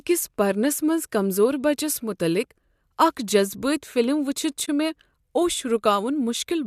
أكِس پرنس منٛز كمزور بچس متعلق اکھ جذبٲتی فلم وٕچھتھ چھُ مےٚ اوٚش رُکاون مشکل